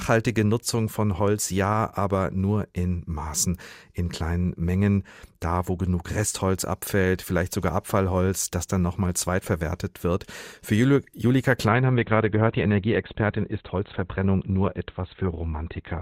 nachhaltige Nutzung von Holz, ja, aber nur in Maßen, in kleinen Mengen, da wo genug Restholz abfällt, vielleicht sogar Abfallholz, das dann nochmal zweitverwertet wird. Für Jul Julika Klein haben wir gerade gehört, die Energieexpertin ist Holzverbrennung nur etwas für Romantiker,